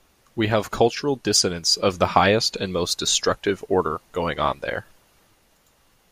We have cultural dissonance of the highest and most destructive order going on there.